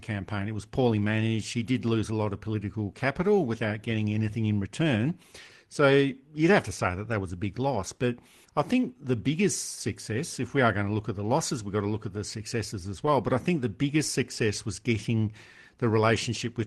campaign. It was poorly managed. He did lose a lot of political capital without getting anything in return. So you'd have to say that that was a big loss. But I think the biggest success, if we are going to look at the losses, we've got to look at the successes as well. But I think the biggest success was getting the relationship with